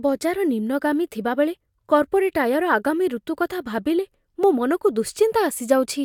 ବଜାର ନିମ୍ନଗାମୀ ଥିବାବେଳେ, କର୍ପୋରେଟ୍ ଆୟର ଆଗାମୀ ଋତୁ କଥା ଭାବିଲେ ମୋ ମନକୁ ଦୁଶ୍ଚିନ୍ତା ଆସିଯାଉଛି।